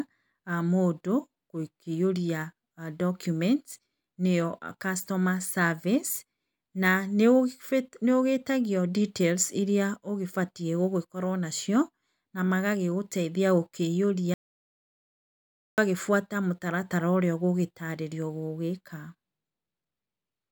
mũndũ, gũkĩiyũria document nĩo customer service na nĩũbatiĩ nĩũgĩtagio details iria ũgĩbatiĩ gũgĩkorwo nacio na magagũteithia gũkĩiũria, ũgaĩbuata mũtaratara ũrĩa ũgũtarĩrio gũgĩka.